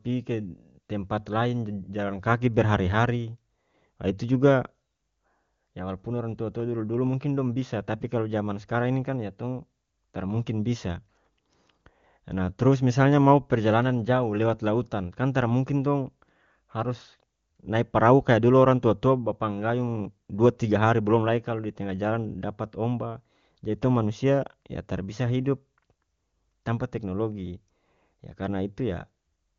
pi ked tempat lain d jalan kaki berhari-hari ah itu juga yang walaupun orang tua-tua dulu-dulu mungkin dong bisa tapi kalu jaman skarang ini kan yah tong tara mungkin bisa nah trus misalnya mau perjalanan jau lewat lautan kan tara mungkin tong harus nae parahu kaya dulu orang tua-tua ba panggayung dua tiga hari bolom lagi kalu di tenga jalan dapat omba jadi tong manusia yah tara bisa hidup tampa teknologi yah karena itu yah